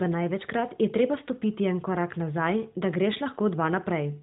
največkrat je treba stopiti en korak nazaj, da greš lahko dva naprej.